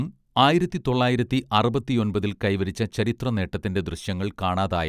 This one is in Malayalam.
ആയിരത്തിതൊള്ളായിരത്തി അറുപത്തിയൊൻപതിൽ കൈവരിച്ച ചരിത്ര നേട്ടത്തിന്റെ ദൃശ്യങ്ങൾ കാണാതായത്